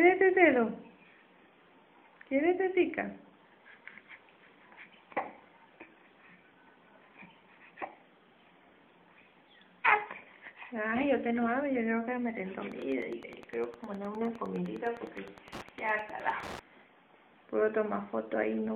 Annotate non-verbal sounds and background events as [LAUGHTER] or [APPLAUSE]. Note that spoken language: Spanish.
es [LAUGHS] ese cero? ¿Qué chica? Ay, yo te no yo creo que me tengo comida y creo que poner una comidita porque ya carajo. Puedo tomar foto ahí, no